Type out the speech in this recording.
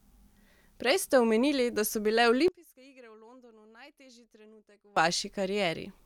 Prej ste omenili, da so bile olimpijske vaši karieri.